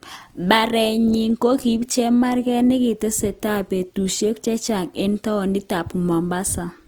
Baret nyin kokiib chemarget nekitestai betushek chechang eng townit ab Mombasa.